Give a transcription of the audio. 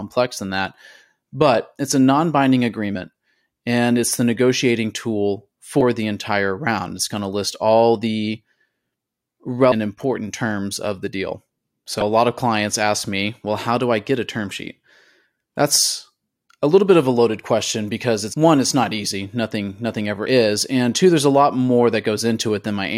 complex than that, but it's a non binding agreement and it's the negotiating tool for the entire round. It's going to list all the relevant and important terms of the deal. So a lot of clients ask me, well, how do I get a term sheet? That's a little bit of a loaded question because it's one, it's not easy. Nothing, nothing ever is, and two, there's a lot more that goes into it than my